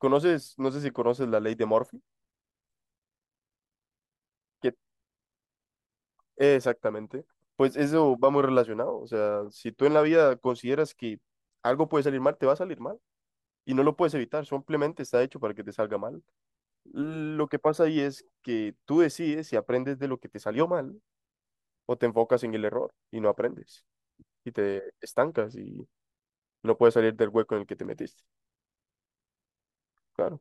¿Conoces, no sé si conoces la ley de Murphy? Que, exactamente. Pues eso va muy relacionado. O sea, si tú en la vida consideras que algo puede salir mal, te va a salir mal. Y no lo puedes evitar, simplemente está hecho para que te salga mal. Lo que pasa ahí es que tú decides si aprendes de lo que te salió mal o te enfocas en el error y no aprendes. Y te estancas y no puedes salir del hueco en el que te metiste. Claro.